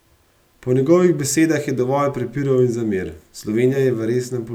Po njegovih besedah je dovolj prepirov in zamer: "Slovenija je v resnem